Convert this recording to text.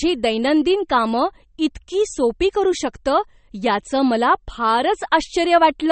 दैनंदिन कामं इतकी सोपी करू शकतं याचं मला फारच आश्चर्य वाटलं.